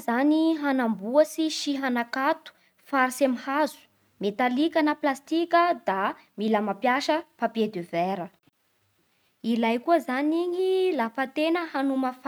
zany hanamboasy sy hankato farisy amy hazo metalika na plastika da mila mampiasa papier de verre. Ila koa zany iny lafa tegna hanoma